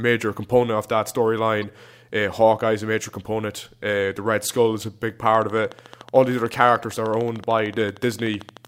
major component of that storyline. Uh, Hawkeye is a major component. Uh, the Red Skull is a big part of it. All these other characters are owned by the Disney,